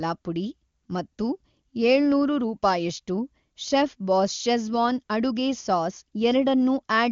ಪುಡಿ ಮತ್ತು ಏಳುನೂರು ರೂಪಾಯಷ್ಟು ಚೆಫ್‌ಬಾಸ್ ಷೆಝ಼್ವಾನ್ ಅಡುಗೆ ಸಾಸ್ ಎರಡನ್ನೂ ಆಡ್‌